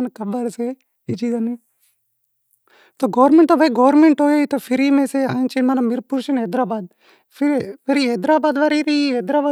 امیں خبر سے ای چیزوں ری۔ تو بھائی گورمینٹ ہوئی تو فری میں سے زے میرپور سے حیدرٓباد فری